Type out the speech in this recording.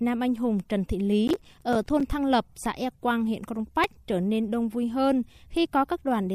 Nam anh hùng Trần Thị Lý ở thôn Thăng Lập, xã E Quang, huyện Crong Pách trở nên đông vui hơn khi có các đoàn đến